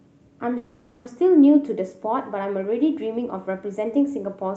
I'm still new to the sport but I'm already dreaming of representing Singapore